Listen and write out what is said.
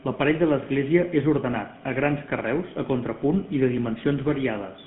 L'aparell de l'església és ordenat, a grans carreus a contrapunt i de dimensions variades.